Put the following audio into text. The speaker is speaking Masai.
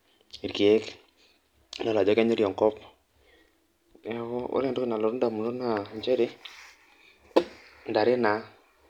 ilkiek nidol ajo kenyori enkop niaku ore entoki nalotu indamunot naa nchere ntare